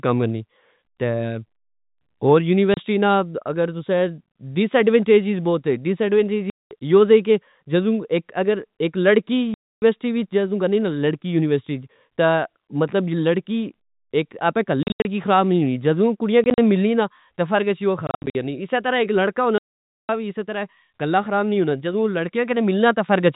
کم آنی ہور یونیورسٹی نا اگر تسا ڈسایڈونٹیجیز بوت اے ڈیسایٹوینٹیجیز یو سے کہ اگر اک لڑکی یونیورسٹی گنی نا لڑکی یونیورسٹی اچ تہ مطلب آپہ کلی لڑکی خراب نی ہونی جدو کڑیاں کی ملنی نا فر گچھی او خراب ہوئی جلنی اسہ طرع اک لڑکا ہونا وی کلا خراب نی ہونا جدو لڑکے کی گچھی ملنا نا ادو گچھی